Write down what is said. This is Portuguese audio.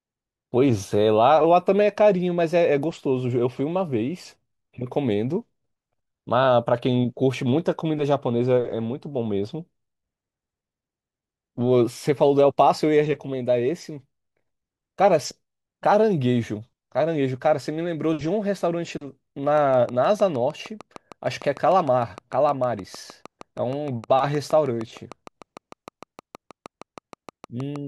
Pois é, lá, lá também é carinho, mas é, é gostoso. Eu fui uma vez, recomendo. Mas pra quem curte muita comida japonesa, é muito bom mesmo. Você falou do El Paso, eu ia recomendar esse, Cara, s- caranguejo. Caranguejo. Cara, você me lembrou de um restaurante na, na Asa Norte. Acho que é Calamar. Calamares. É um bar-restaurante. Hum,